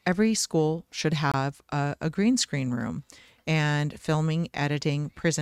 every school should have a, a green screen room and filming, editing,